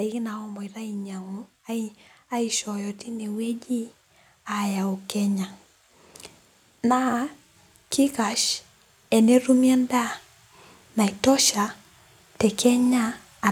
daiki nashomo aishooyo tineweji ayau kenya , naa kikash tenetumi endaa naitosha tekenya